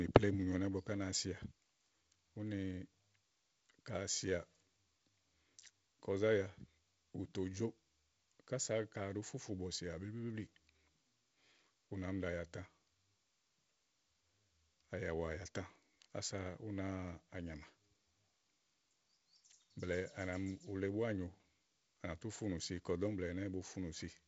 plémú, ù nyonìà ígbɔké à nàáa sìà úni ka à sià kɔzá ya, ù tò joo kása ka à ɖòó fufù bɔ̀sià blíblíblí ù nà mi ɖè àyàtà àyàwá àyàtã ása ú nàáa ànyàmà blɛ̀ɛ á nà mi, u le búá nyòo, à nà tú funù si kɔdɔ́ɔ̀mble ɛnɛ́ɛ̀ bo funùsi, úni